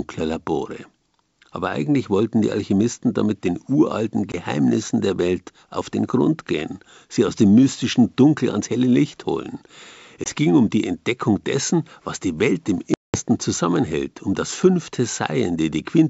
dunkler Labore. Aber eigentlich wollten die Alchemisten damit den uralten Geheimnissen der Welt auf den Grund gehen, sie aus dem mystischen Dunkel ans helle Licht holen. Es ging um die Entdeckung dessen, was die Welt im Innersten zusammenhält, um das fünfte Seiende, die Quinta